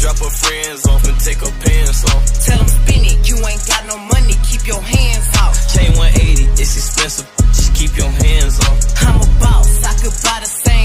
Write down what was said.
your friends off and take a pants off. Tell them spin it, you ain't got no money, keep your hands off. Chain 180, it's expensive, just keep your hands off. I'm a boss, I could buy the same